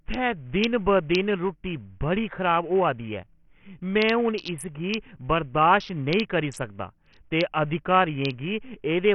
इत्थै दिन-ब-दिन रुट्टी बड़ी खराब होआ दी ऐ। मैं हून इसगी बर्दाश्त नेईं करी सकदा ते अधिकारियें गी एह्दे